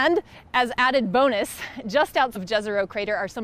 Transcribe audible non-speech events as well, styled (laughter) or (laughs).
as added bonus, (laughs) just outside of Jezero Crater are some